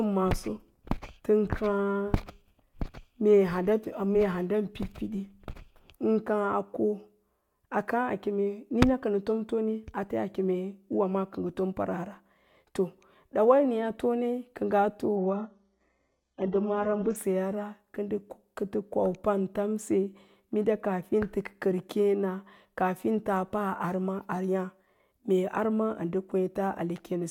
masosiyo tən káá mee hanam piɗpiɗi ən káá a ko a káá a keme níína kəana tom tone, ate ai keme ííwámaa kə ngə tom paraara. Dawainiya tone kə ngaa toowa ə ndə mara mbəseyaara, kə tə kong pamtamse minda kaafin kə tə kər kééna, kaafin taa pa arma a yá, o mee arma ə ndə kwééta ale kéénosiyo